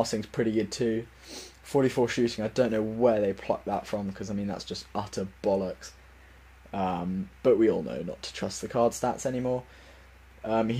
passing's pretty good too. 44 shooting, I don't know where they plucked that from because I mean that's just utter bollocks. Um, but we all know not to trust the card stats anymore. Um, he